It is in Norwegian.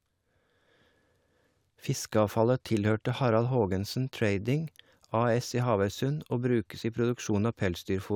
Fiskeavfallet tilhørte Harald Haagensen Trading AS i Havøysund, og brukes i produksjon av pelsdyrfor.